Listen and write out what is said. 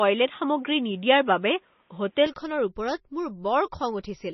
Toilet সামগ্ৰী নিদিয়াৰ বাবে হোটেলখনৰ ওপৰত মোৰ বৰ খং উঠিছিল।